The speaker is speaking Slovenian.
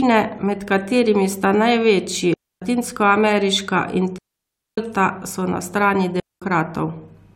med katerimi sta največji latinskoameriška in temnopolta, so na strani demokratov.